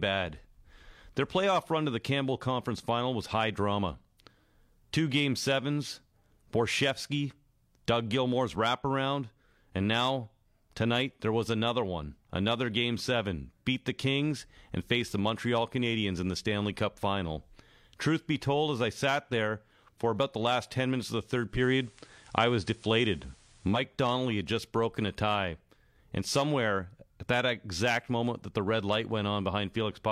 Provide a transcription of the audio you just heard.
bad. Their playoff run to the Campbell Conference final was high drama. Two game sevens, Borschevsky, Doug Gilmour's wraparound, and now, tonight, there was another one, another game seven. Beat the Kings and faced the Montreal Canadiens in the Stanley Cup final. Truth be told, as I sat there for about the last 10 minutes of the third period, I was deflated. Mike Donnelly had just broken a tie. And somewhere at that exact moment that the red light went on behind Felix